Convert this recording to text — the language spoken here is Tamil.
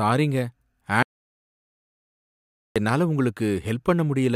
சாரிங்க, என்னால உங்களுக்கு ஹெல்ப் பண்ண முடியல.